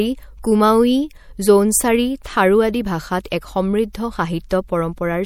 কুমাওয়ি, জৌনছাৰী, থাৰু আদি ভাষাত এক সমৃদ্ধ সাহিত্য পৰম্পৰাৰ